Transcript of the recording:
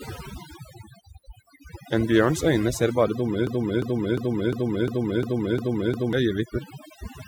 En bjørns øyne ser bare dumme øyevipper.